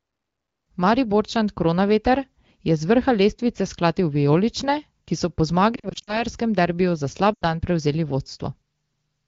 Mariborčan Kronaveter je z vrha lestvice sklatil vijolične, ki so po zmagi v štajerskem derbiju za slab dan prevzeli vodstvo.